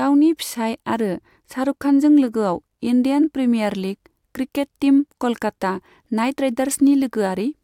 गावनि फिसाइ आरो शाहरुख खानजों लोगोआव Indian Premier League cricket team Kolkata Knight राइडार्सनि लोगोआरि